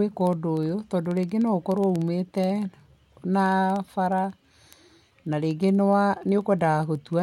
gwĩka ũndũ ũyũ tondũ rĩngĩ no ũkorwo ũmĩte na bara, na rĩngĩ nĩ wa, nĩ ũkwendaga gũtua